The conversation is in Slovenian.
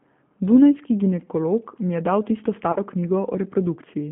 Dunajski ginekolog mi je dal tisto staro knjigo o reprodukciji.